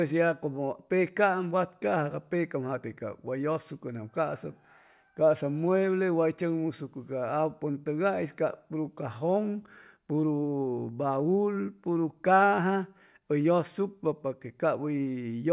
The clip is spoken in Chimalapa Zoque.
ya como pacaam watcaja ca pecam jate wa yʉsucʉnam casap casap mueble way chʉcmusucʉ ca apupʉntʉgais cap puru cajon, puru baul, puru caja hʉy yʉsucpa pa que cap hʉy